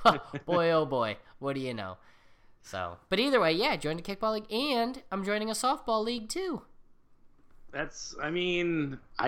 boy, oh boy, what do you know?" So, but either way, yeah, I joined a kickball league, and I'm joining a softball league too. That's. I mean, I